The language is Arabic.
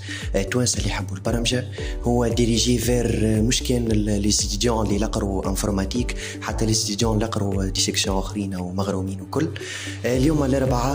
التوانسه اللي يحبوا البرمجه هو ديريجي فير آه، مش كان لي ستيديون اللي لقروا انفورماتيك حتى لي ستيديون لقروا دي سيكسيون اخرين او مغرومين وكل آه، اليوم الاربعه